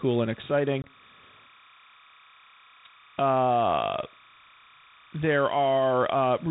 cool and exciting. Uh, there are uh,